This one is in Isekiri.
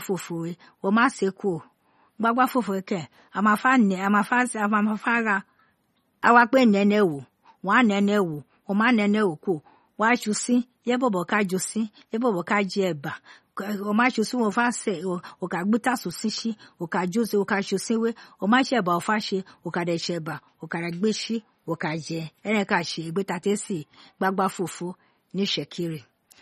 gbagbafofo wé o ma se kuro, gbagbaofofo we kẹren a ma fẹ e a ma fẹ a mu fẹ gha a wa kpe nẹẹ ni ẹwọ, wa ne nẹ ẹwo, wo ma nẹ ni ewo kuro wa tse usin, irẹye bọbọ ka fẹ uson ireye bọbọ ka jẹ ena, o ma tse usin wa fa se o wo ka gne utasu usin tse wo ka wo ka tse usin we, o ma tse eba wo fa gbe tsi wo ka je, jẹrẹn ka tse egbe fa ye se igbagba-ofofo ni itsekri.